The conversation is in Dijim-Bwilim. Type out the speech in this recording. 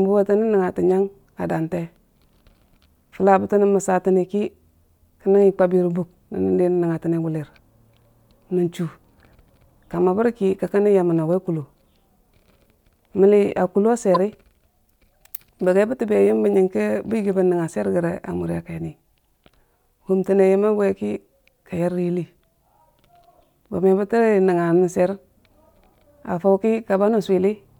bu we tənən nəngnga tə nən nya a dənke fulla bətən nən məsatənni ki kənən kwabi rə buknən nəngnga tənne gʊtər nən chʊ ka məbərga kənən yamonu wai kʊlo mənni a kulo sweri bəgai bənti bi a yombe nyəngki bo yəggi bən nəngnga swergəra mura gaini yəng wumtə ne yəmma beke ke yar ro yɨli go mebətə nəngnga nən swer hən a fau ki ka bənən swili